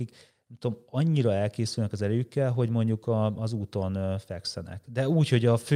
tudom, annyira elkészülnek az erőkkel, hogy mondjuk a, az úton fekszenek. De úgy, hogy a